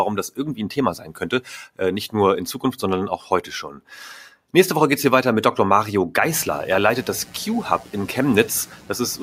warum das irgendwie ein Thema sein könnte. Äh, nicht nur in Zukunft, sondern auch heute schon. Nächste Woche geht's hier weiter mit Dr. Mario Geisler. Er leitet das Q-Hub in Chemnitz. Das ist